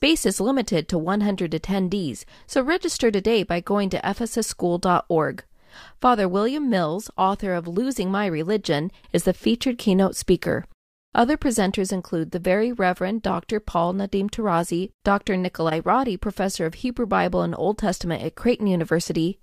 Space is limited to 100 attendees, so register today by going to ephesusschool.org. Father William Mills, author of Losing My Religion, is the featured keynote speaker. Other presenters include the very Reverend Dr. Paul Nadim Tarazi, Dr. Nicolae Roddy, Professor of Hebrew Bible and Old Testament at Creighton University,